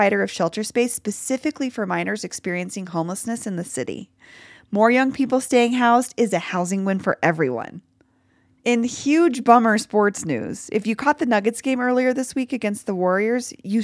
provider of shelter space specifically for minors experiencing homelessness in the city. More young people staying housed is a housing win for everyone. In huge bummer sports news, if you caught the Nuggets game earlier this week against the Warriors, you